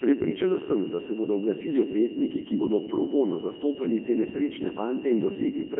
Prepričana sem, da se bodo oglasili odvetniki, ki bodo pro bono zastopali te nesrečne fante in dosegli